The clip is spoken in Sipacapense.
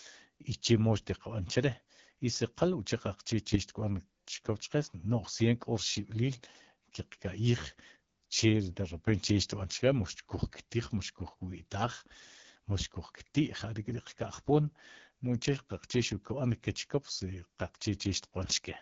ichomo xtiq b'an chre i si qal uche qache che xtb'an chkop chqe no'j simpre k'o rxib'lil kiq ka'yij che ri derepente che xtbán chke muxkuj ktiij mu xkuj kwi'taaj mu xkuj kti'j are'k'ri'qka'jpoom no'j uche xuq qaqche che kb'an ri chkop si qaqche che xtiq b'an chke.